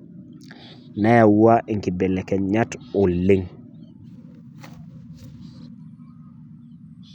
neyauwa inkibelekenyat oleng'.